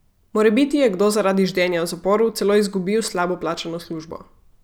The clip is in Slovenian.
Morebiti je kdo zaradi ždenja v zaporu celo izgubil slabo plačano službo.